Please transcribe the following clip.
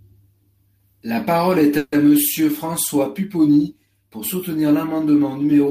La parole est à Monsieur François Pupponi, pour soutenir l’amendement numéro